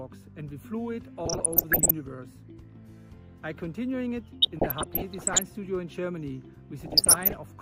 box and we flew it all over the universe. I continuing it in the Hape design studio in Germany with the design of